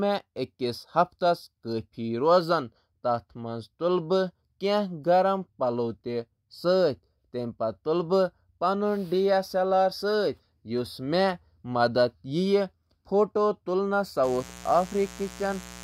گرم پلو تُلان تہٕ بہٕ نِنہٕ D S L R camera photo click کرنہٕ